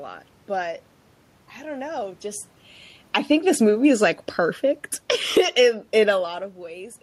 lot, but I don't know, just I think this movie is like perfect in in a lot of ways